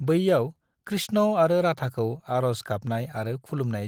बैयाव कृष्ण आरो राधाखौ आरज गाबनाय आरो खुलुमनाय